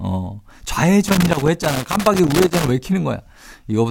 어. 좌회전이라고 했잖아. 깜빡이 우회전을 왜 키는 거야. 이거부터